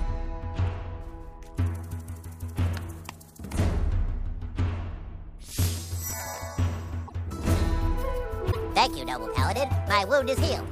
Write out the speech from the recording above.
Thank you, noble paladin. My wound is healed.